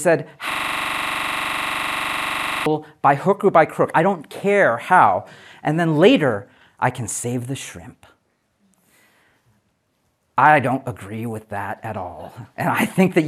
said, How possible by hook or by crook? I don't care how. And then later, I can save the shrimp. I don't agree with that at all. And I think that